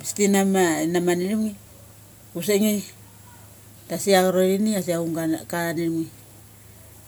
bes ti na ma ti na manathun nge. Kusek nge, dasik achu rotini ia aung ga thanda thum nge.